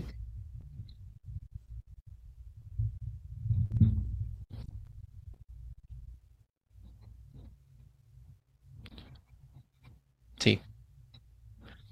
sí.